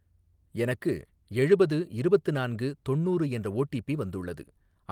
எனக்கு எழுபது இருபத்து நான்கு தொண்ணூறு என்ற ஓடிபி வந்துள்ளது